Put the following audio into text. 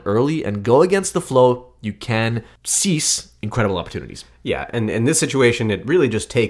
early and go against the flow, you can cease incredible opportunities. Yeah, and in this situation, it really just